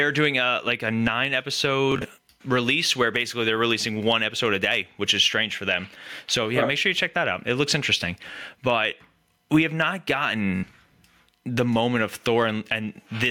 They're doing a like a nine episode release where basically they're releasing one episode a day, which is strange for them. So yeah, make sure you check that out. It looks interesting, but we have not gotten the moment of Thor and, and this